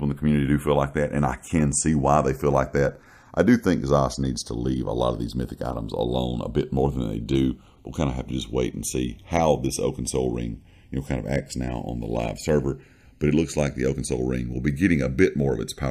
in the community do feel like that, and I can see why they feel like that. I do think Zos needs to leave a lot of these mythic items alone a bit more than they do. We'll kind of have to just wait and see how this Oakensoul Ring, you know, kind of acts now on the live server. But it looks like the Oakensoul Ring will be getting a bit more of its power